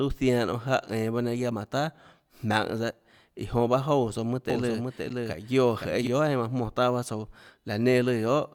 luâ zianã nonê jáhã ænå baâ nénâ guiaâ manã tahà jmaønhå tsøã dehâ iã jonã baâ joúã tsouã mønâ tøhê lùã çáå guioã jeê guiohà einã manã jmónã taâ bahâ tsouã laã nenã lùã guiohà